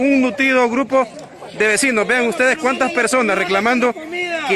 Un nutrido grupo de vecinos. Vean ustedes cuántas personas reclamando